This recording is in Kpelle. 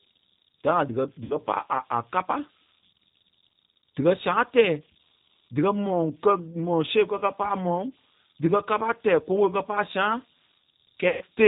Da ni ŋa díkɛ- díkɛ pâ a- a- a kâpa díkɛ sãa tɛɛ díkɛ mɔlɔŋ- kɛ́- mɔlɔŋ- síei kɛ́- ká pâ a mɔlɔŋ díkɛ kâpa tɛɛ koôŋ keleŋ kɛ́ pâ a sãa kɛ́ɛ têe